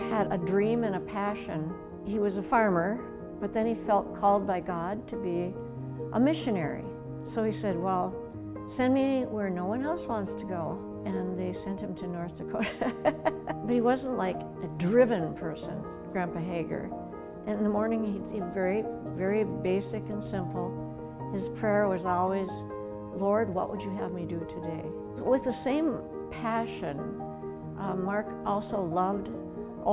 had a dream and a passion. He was a farmer, but then he felt called by God to be a missionary. So he said, well, send me where no one else wants to go. And they sent him to North Dakota. but he wasn't like a driven person, Grandpa Hoeger. In the morning, he'd be very, very basic and simple. His prayer was always, Lord, what would you have me do today? With the same passion uh, Mark also loved